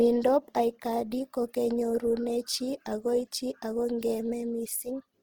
Mindoop aikadi ko kenyorunee chii agoi chii ako ngemee misiing